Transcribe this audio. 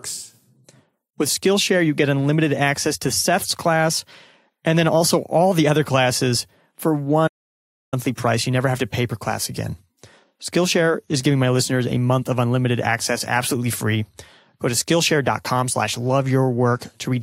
works. With Skillshare, you get unlimited access to Seth's class and then also all the other classes for one monthly price. You never have to pay per class again. Skillshare is giving my listeners a month of unlimited access absolutely free. Go to Skillshare.com slash love your work to